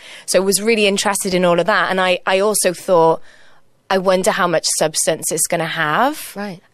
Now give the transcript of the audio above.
so I was really interested in all of that and i i also thought I wonder how much substance it's going to have, right?